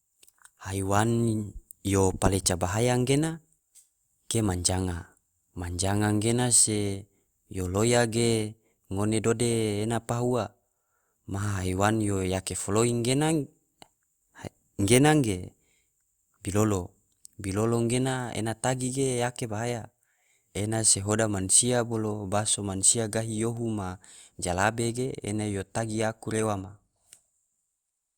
Haiwan yo paleca bahaya gena ge manjanga, manjanga gena se yo loya ge ngone dode ena paha ua, maha haiwan yo yake foloi gena ge bilolo, bilolo gena ena tagi ge ena yake bahaya ena se hoda mansia bolo baso mansia gahi yohu ma jalabe ge ena yo tagi aku rewa ma.